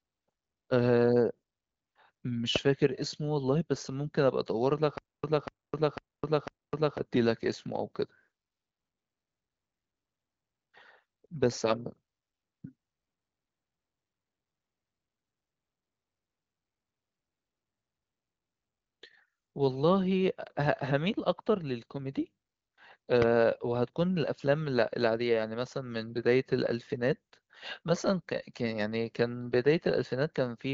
أه مش فاكر اسمه والله بس ممكن أبقى أدور لك أدي لك اسمه أو كده بس عم... والله ه... هميل أكتر للكوميدي أه وهتكون الأفلام الع- العادية يعني مثلا من بداية الألفينات مثلا ك... كان يعني كان بداية الألفينات كان في